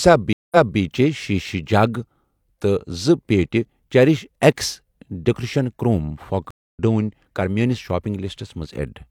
پیسابیچے شیٖشہٕ جگ تہٕ زٕ پیٹہِ چیٚرِش اٮ۪کس ڈٮ۪کُریشن کرٛوم پھۄکہٕ ڈوٗنۍ کَر میٲنِس شاپنگ لسٹَس منٛز ایڈ۔